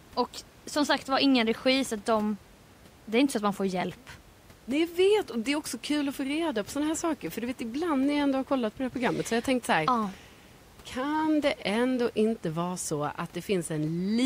Och som sagt var ingen regi så att de, det är inte så att man får hjälp. Nej jag vet och det är också kul att få reda på sådana här saker för du vet ibland när jag ändå har kollat på det här programmet så har jag tänkt så här. Ah. Kan det ändå inte vara så att det finns en